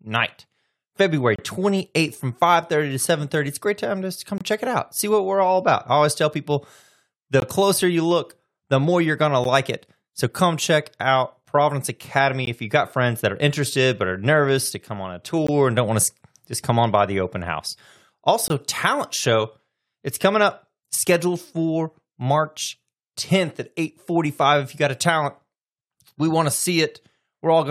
night, February 28th from 5:30 to 7:30. It's a great time to come check it out. See what we're all about. I always tell people the closer you look, the more you're going to like it. So come check out Providence Academy if you got friends that are interested but are nervous to come on a tour and don't want to just come on by the open house. Also, talent show, it's coming up scheduled for March 10th at 8:45 if you got a talent. We want to see it. We're all going